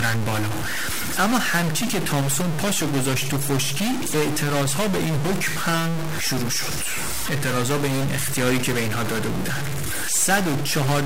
بیارن بالا اما همچی که تامسون پاشو گذاشت تو خشکی اعتراض ها به این حکم هم شروع شد اعتراض ها به این اختیاری که به اینها داده بودن 114